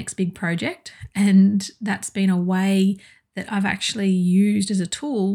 next big project. And that's been a way that I've actually used as a tool